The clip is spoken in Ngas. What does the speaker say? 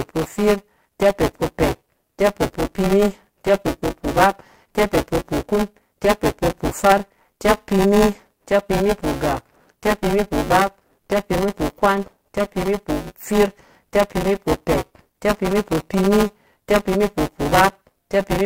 tekpetpofir, tekpetpopet, tekpetpopimi, tekpetpopòbap, tekpetpopòkun, tekpetpopòfar, tekpimi. Tekpimipogàk, tekpimipobap, tekpimipokwan, tekpimipofir, tekpimipopèt, tekpimipopimi, tekpimipopòbap,